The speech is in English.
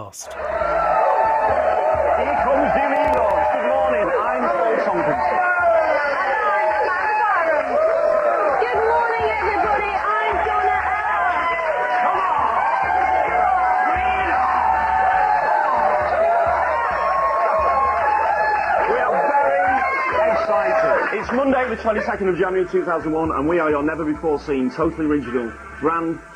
cast. It's Monday, the 22nd of January 2001, and we are your never before seen, totally original, brand